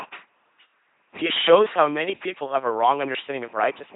He shows how many people have a wrong understanding of righteousness.